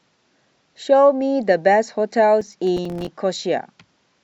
Show Me The Best hotels in Nicosia